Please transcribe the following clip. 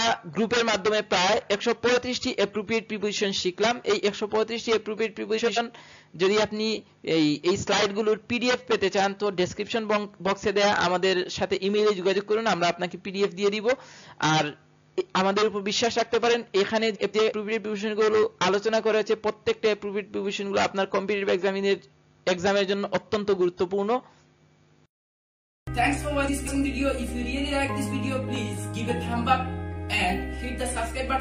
গ্রুপের মাধ্যমে প্রায় একশো পঁয়ত্রিশটি অ্যাপ্রোপ্রিয়েট প্রিপোজিশন শিখলাম এই একশো পঁয়ত্রিশটি অ্যাপ্রোপ্রিয়েট প্রিপোজিশন যদি আপনি এই এই স্লাইডগুলোর পিডিএফ পেতে চান তো ডেসক্রিপশন বক্সে দেয়া আমাদের সাথে ইমেইলে যোগাযোগ করুন আমরা আপনাকে পিডিএফ দিয়ে দিব আর আমাদের উপর বিশ্বাস রাখতে পারেন এখানে যে অ্যাপ্রুভেড প্রিপারেশনগুলো আলোচনা করা হয়েছে প্রত্যেকটা অ্যাপ্রুভেড প্রিপারেশনগুলো আপনার কম্পিটিটিভ এক্সামিনের এক্সামের জন্য অত্যন্ত গুরুত্বপূর্ণ Thanks for watching this video. If you really like this video, please give a thumb up and hit the subscribe